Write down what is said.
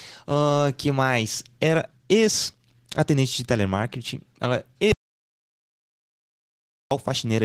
Uh, que mais? Era ex-atendente de telemarketing, ela é faxineira